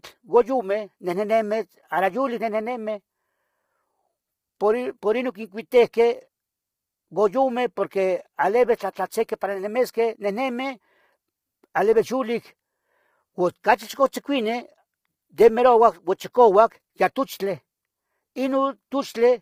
goyumeh nehnenemeh, ara yulic. nehnemeh, por i, por inun quincuitihqueh goyumen porque. alivis tlahtlatzinqueh para nehnemesqueh, nehnemeh alivis. yulic Ucachi chicouc tzicuine de merouac mochicouac ya. tuchtle, inun tuchtle